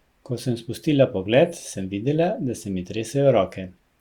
Ko sem spustila pogled, sem videla, da se mi tresejo roke.